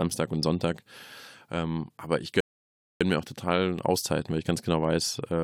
Samstag und Sonntag. Ähm, aber ich gönne mir auch total Auszeiten, weil ich ganz genau weiß,